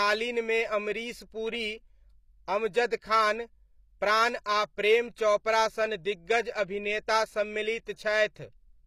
समकालीनमे अमरीश पुरी, अमजद खान, प्राण आ प्रेम चोपड़ा सन दिग्गज अभिनेता सम्मिलित छथि।